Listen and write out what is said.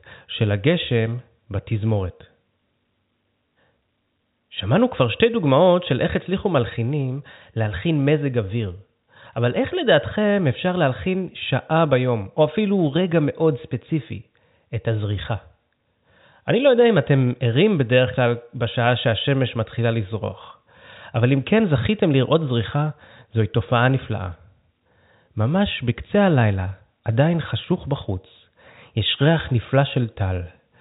של הגשם בתזמורת. שמענו כבר שתי דוגמאות של איך הצליחו מלחינים להלחין מזג אוויר. אבל איך לדעתכם אפשר להלחין שעה ביום, או אפילו רגע מאוד ספציפי, את הזריחה? אני לא יודע אם אתם ערים בדרך כלל בשעה שהשמש מתחילה לזרוח. אבל אם כן זכיתם לראות זריחה, זוהי תופעה נפלאה. ממש בקצה הלילה, עדיין חשוך בחוץ, יש ריח נפלא של טל,